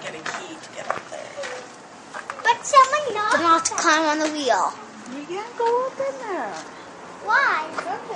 get a key to get up there. But someone knocked. i to climb on the wheel. You can't go up in there. Why? Purpose.